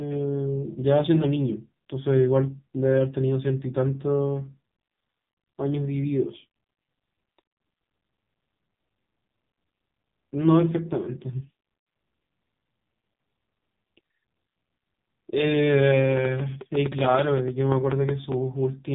eh, ya siendo niño. Entonces igual debe haber tenido ciento y tantos años vividos. No exactamente. Eh, y claro, yo me acuerdo que sus últimos